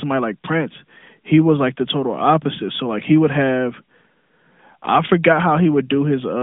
somebody like Prince, he was like the total opposite. So like he would have I forgot how he would do his